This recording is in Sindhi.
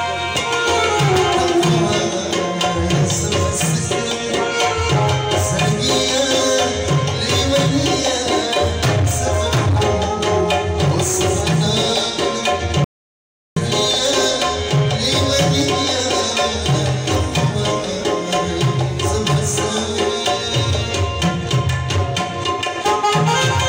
Thank you.